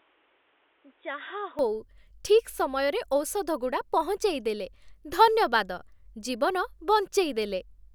ଯାହାହଉ, ଠିକ୍ ସମୟରେ ଔଷଧଗୁଡ଼ା ପହଞ୍ଚେଇଦେଲେ, ଧନ୍ୟବାଦ । ଜୀବନ ବଞ୍ଚେଇଦେଲେ ।